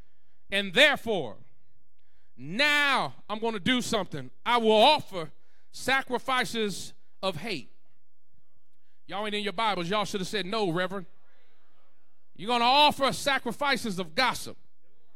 And therefore, now I'm going to do something. I will offer sacrifices of hate. Y'all ain't in your Bibles. Y'all should have said no, Reverend. You're going to offer sacrifices of gossip.